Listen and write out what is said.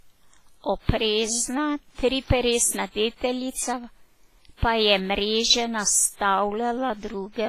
Oprezna triperesna deteljica pa je mreže nastavljala drugemu